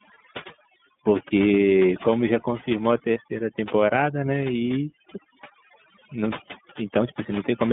Porque, como já confirmou a terceira temporada, né? E não, então, tipo assim, não tem como